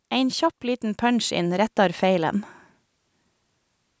Ein kjapp liten punch-in rettar feilen.